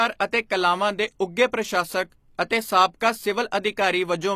ਅਤੇ ਕਲਾਵਾਂ ਦੇ ਉਘੇ ਪ੍ਰਸ਼ਾਸਕ, ਅਤੇ ਸਾਬਕਾ ਸਿਵਲ ਅਧਿਕਾਰੀ ਵਜੋਂ